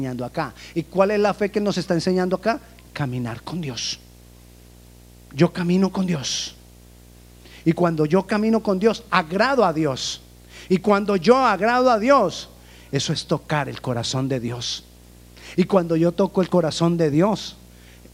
enseñando acá. ¿Y cuál es la fe que nos está enseñando acá? Caminar con Dios. Yo camino con Dios. Y cuando yo camino con Dios, agrado a Dios. Y cuando yo agrado a Dios, eso es tocar el corazón de Dios. Y cuando yo toco el corazón de Dios,